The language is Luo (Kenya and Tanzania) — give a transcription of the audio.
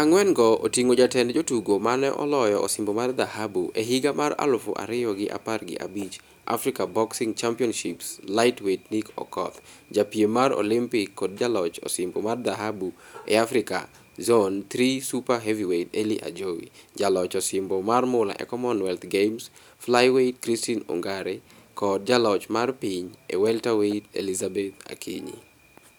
ang'wen go oting'o jatend jotugo mano oloyo osimbo mar dhahabu e higa mar aluf ariyo gi apar gi abich Africa Boxing Championships lightweight Nick Okoth, japiem mar Olympik kod jaloch osimbo mar dhahabu e Africa Zone Three super heavyweight Elly Ajowi, jaloch osimbo mar mula e Commonwealth Games flyweight Christine Ongare kod jaloch mar piny e welterweight Elizabeth Akinyi.